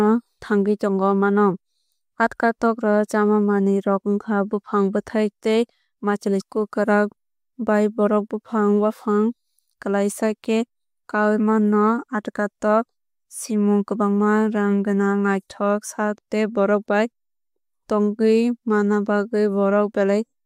thangwui tongo mano. Atka tok rok chama manwui rok ongka bwfang bwthai tei maichwlui yasku kwrak bai bohrok bwfang wafang klaisa khe kai o mano. Atka tok simung kwbangma rong gwnang naithok sak tei borok bai tongwui manma bagwui borok bai belai